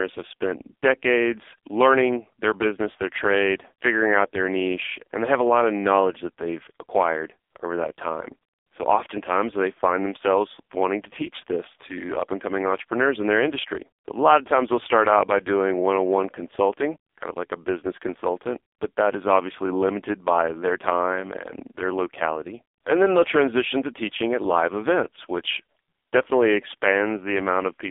have spent decades learning their business, their trade, figuring out their niche, and they have a lot of knowledge that they've acquired over that time. So oftentimes they find themselves wanting to teach this to up and coming entrepreneurs in their industry. So a lot of times they'll start out by doing one on one consulting, kind of like a business consultant, but that is obviously limited by their time and their locality. And then they'll transition to teaching at live events, which definitely expands the amount of